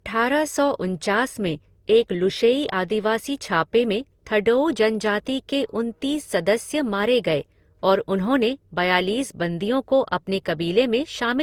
अट्ठारह सौ उनचास में एक लुशेई आदिवासी छापे में थडोऊ जनजाति के उनतीस सदस्य मारे गए और उन्होंने बयालीस बंदियों को अपने कबीले में शामिल